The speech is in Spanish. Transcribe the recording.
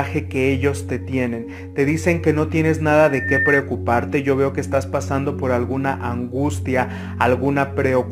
que ellos te tienen. Te dicen que no tienes nada de qué preocuparte. Yo veo que estás pasando por alguna angustia, alguna